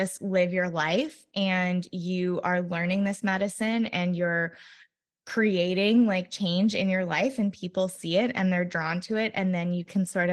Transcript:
just live your life and you are learning this medicine and you're creating like change in your life and people see it and they're drawn to it and then you can sort